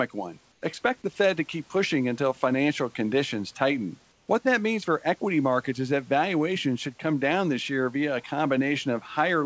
one. Expect the Fed to keep pushing until financial conditions tighten. What that means for equity markets is that valuations should come down this year via a combination of higher